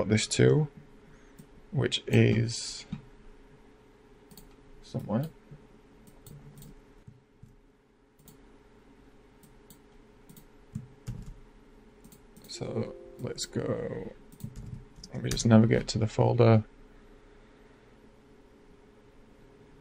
this to, which is somewhere. So let's go. Let me just navigate to the folder.